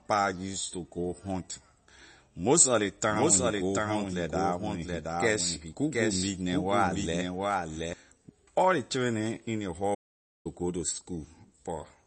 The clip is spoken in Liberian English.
pa use to go hunt most sor ley time when he go hunt leh dah when he catch good good meat neh wor I like all ley children neh in ley house to go to school but